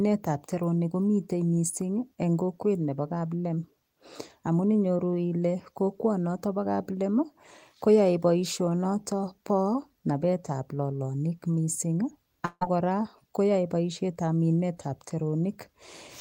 Minet ab teronik komiten mising en kokwet Nebo kaplem amun inyoru Ile kokwani noton Kap kaplem koyae baishoni niton ba nabet ab lolonik mising koraakoyae baishet ab Minet ab teronik